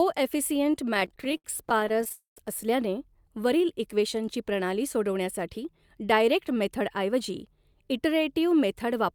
coefficient matrix sparse असल्याने वरील इक्वेशनची प्रणाली सोडवण्यासाठी डाइरेक्ट मेथडऐवजी ईटरेटिव्ह मेथड